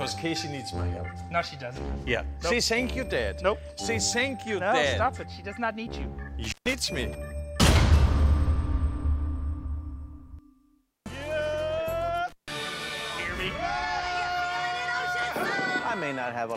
Casey needs my help. No, she doesn't. Yeah. Nope. Say thank you, Dad. Nope. Say thank you, no, Dad. No, stop it. She does not need you. needs me. I may not have a